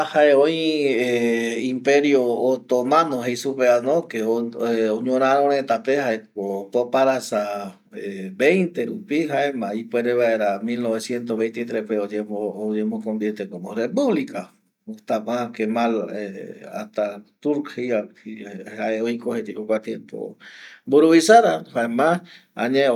ko oi imperio otomano oñoraro reta ko jae popa arasa ˂hesitation˃ veinte rupi ipuere vaera mil novecientos veintitres oyemo convierte como republica jaema añae